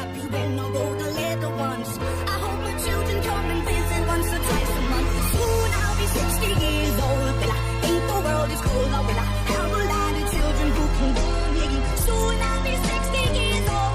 happy when I go.